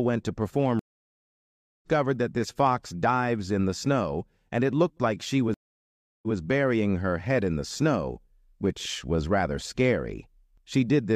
went to perform discovered that this fox dives in the snow, and it looked like she was burying her head in the snow, which was rather scary. She did